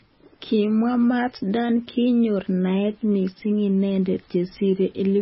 Kimwa Mat Dan kinyor naet mising inendet chesirei